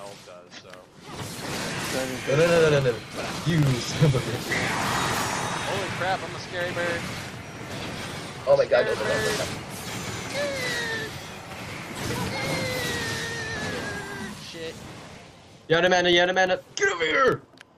ult does, so... No, no, no, no, no, no. You son of a bitch. Holy crap, I'm a scary bird. Oh my scary god, no, no, no, no, no. Yada mana, yada mana, get over here!